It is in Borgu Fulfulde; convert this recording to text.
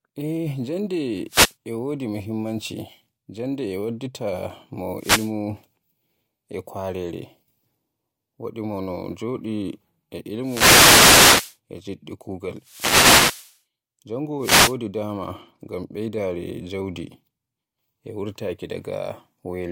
Eey jaande e wodi muhimmanci ngam Jannde e waɗɗita mo e ilmi e kwareere waɗi mo na jooɗi daɗi e al'umma e jeɗɗi kuugal. Janngowo e wodi daama ngam beydaare jawdi e wutaaki daga welo.